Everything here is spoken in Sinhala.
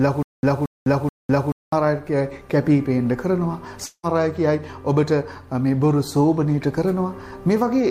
සමහර අය කියයි කැපී පේන්න කරනවා අය කියයි ඔබට මේ බොරු සෝබනීට කරනවා මේ වගේ